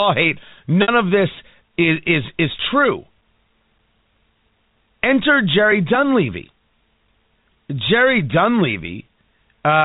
all hate. None of this is, is, is true. Enter Jerry Dunleavy. Jerry Dunleavy